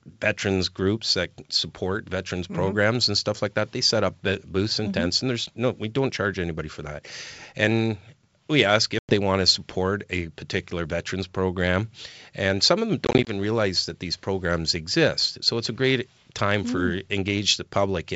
veterans groups that support veterans mm-hmm. programs and stuff like that. They set up booths and mm-hmm. tents, and there's no, we don't charge anybody for that. And we ask if they want to support a particular veterans program. And some of them don't even realize that these programs exist. So it's a great time for mm. engage the public